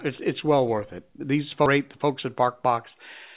it's it's well worth it. These folks great. The folks at BarkBox,